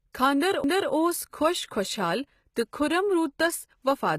خانٛدر اوس خۄش خوشحال تہٕ خُرم روٗد تس وَفادار۔